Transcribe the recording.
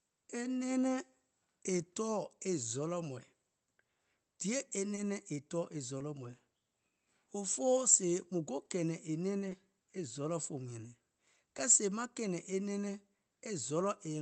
E nɛɛnɛŋ è tɔɔ̀ e zɔlɔ̀ mɔ̀ɛ̀, diè e nɛɛnɛŋ è tɔɔ̀ e zɔlɔ̀ mɔ̀ɛ̀, òfoo sèè mùŋ kɛ̀ɛ̀nɛ̀ŋ è nɛɛnɛŋ e zɔlɔ̀ fòum nyɛ̀nɛ̀ŋ, kɛɛ sèè maŋ kɛ̀ɛ̀nɛ̀ŋ nɛɛnɛŋ e zɔlɔ̀ è